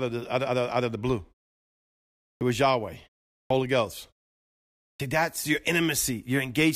of the, out of, out of the blue. It was Yahweh, Holy Ghost. See, that's your intimacy, your engagement